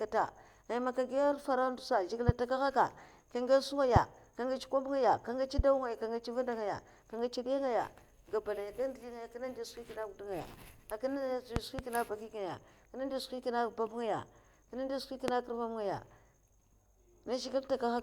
kata ai man ka giya amsa ara ndo sa zhigile n'takahaka nka ngech sungaya. ka ngech kobngaya, ka ngec dawngaya ka ngecha vanda ngaya, ka ngecha diya gabadaya a kine ndyi skwi kinne wudngaya, akinè ndzay kinè a baki ngaya, aka ndyi skwi kine babngaya, akinè ndi skwi kine krmamngaya man zhigilè n'taka